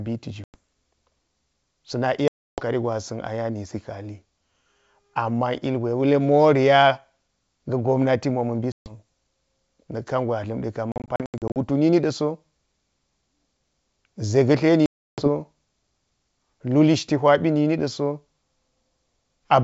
bitiju. Suna iya kokin gwasan a nya nisi jalo. Amma ilgwe wule moriya ga gabani momabiso nak kan gwe a hamnden kamar para daso, ʒe ga tla ning daso. Lu lishti inuyupi nin dạsp a